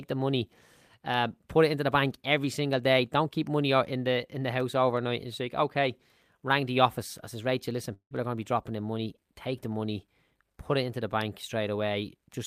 the money. Uh, put it into the bank every single day. Don't keep money in the in the house overnight. It's like okay, rang the office. I says Rachel, listen, people are going to be dropping in money. Take the money, put it into the bank straight away. Just